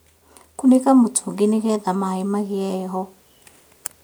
Kũnĩka mũtũngi nĩgetha maĩ magĩe heho